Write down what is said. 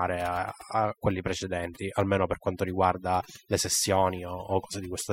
a, a, quelli precedenti, almeno per quanto riguarda le sessioni o, o cose di questo